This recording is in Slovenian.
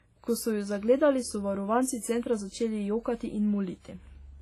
Ko so jo zagledali, so varovanci centra začeli jokati in moliti.